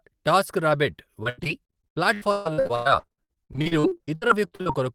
task rabbit వంటి ప్లాట్ ఫారాల ద్వారా, మీరు ఇతర వ్యక్తుల కొరకు